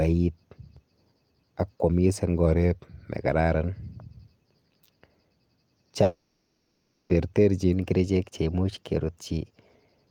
ak kwamis eng oret nekararan, Chang terterchin kerichek cheimuch kerutyi